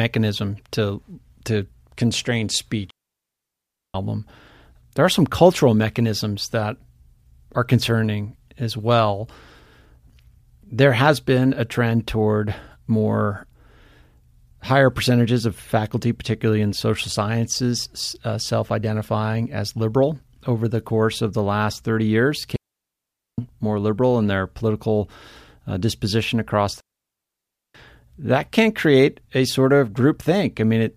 mechanism to to constrain speech problem. There are some cultural mechanisms that are concerning as well. There has been a trend toward more higher percentages of faculty, particularly in social sciences, uh, self identifying as liberal. Over the course of the last 30 years, more liberal in their political uh, disposition across the That can create a sort of groupthink. I mean, it,